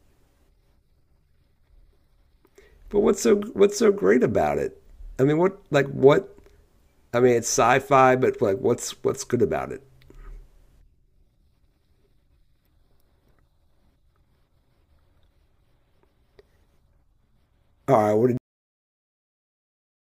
But what's so what's so great about it? I mean, what like what? I mean, it's sci-fi, but like what's what's good about it? All right, what did